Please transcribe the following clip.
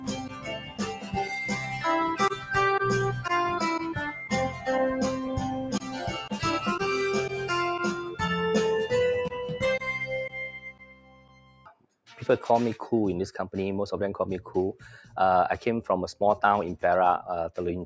people call me Khoo in this company. Most of them call me Khoo. Uh, I came from a small town in Perak, uh, Teluk